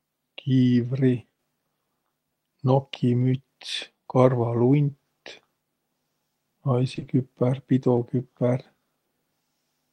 kiivri, nokimüts, karvalunt, naisiküpär, pidoküpär.